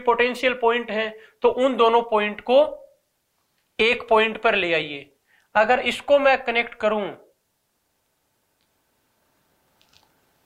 potential point हैं तो उन दोनों पॉइंट को एक पॉइंट पर ले आइए अगर इसको मैं कनेक्ट करूं